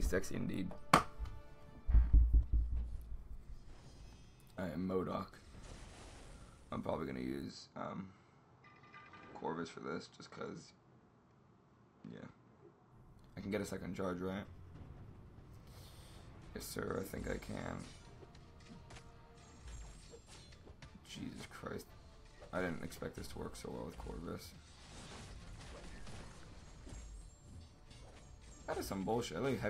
sexy indeed. I am MODOK. I'm probably gonna use um, Corvus for this just cause yeah. I can get a second charge, right? Yes, sir, I think I can. Jesus Christ. I didn't expect this to work so well with Corvus. That is some bullshit. I like